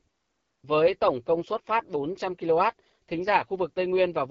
Với tổng công suất phát 400 kW, thính giả khu vực Tây Nguyên và